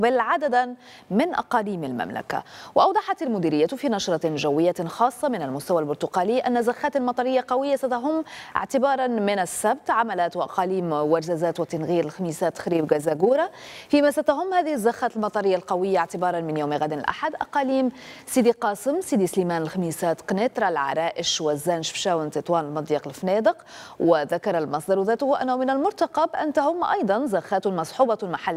عددا من أقاليم المملكة وأوضحت المديرية في نشرة جوية خاصة من المستوى البرتقالي أن زخات مطرية قوية ستهم اعتبارا من السبت عملات وأقاليم ورزازات وتنغير الخميسات خريب جزاجورة فيما ستهم هذه الزخات المطرية القوية اعتبارا من يوم غد الأحد أقاليم سيدي قاسم سيدي سليمان الخميسات قنيطرة العرائش والزنج فشاون تطوان مضيق الفنادق وذكر المصدر ذاته أنه من المرتقب أن تهم أيضا زخات مصحوبة محليا